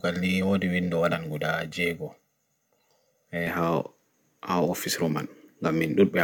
ni woɗi winɗo guɗa jego ha office ngam min ɗuɗɓe